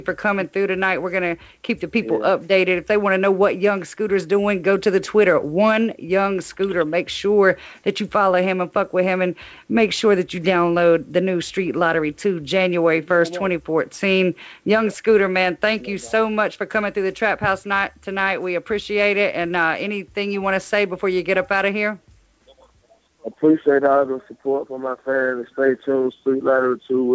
for coming through tonight. We're going to keep the people yeah. updated. If they want to know what Young Scooter's doing, go to the Twitter, One Young Scooter. Make sure that you follow him and fuck with him. And make sure that you download the new Street Lottery 2, January 1st, 2014. Young Scooter, man, thank you so much for coming through the Trap House night tonight. We appreciate it. And uh, anything you want to say before you get up out of here? appreciate all the support from my fans stay tuned. Street Lottery 2